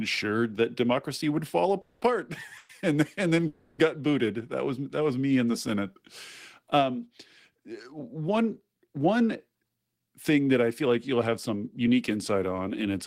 ensured that democracy would fall apart and, and then got booted. That was, that was me in the Senate. Um, one, one thing that I feel like you'll have some unique insight on, and it's